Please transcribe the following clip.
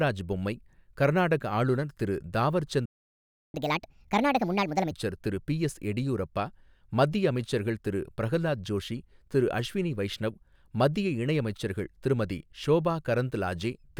பொம்மை, கர்நாடக ஆளுநர் திரு தாவர் சந்த் கெலாட், கர்நாடக முன்னாள் முதலமைச்சர் திரு பி எஸ் எடியூரப்பா, மத்திய அமைச்சர்கள் திரு பிரஹலாத் ஜோஷி, திரு அஷ்வினி வைஷ்ணவ், மத்திய இணையமைச்சர்கள் திருமதி ஷோபா கரந்த்லாஜே,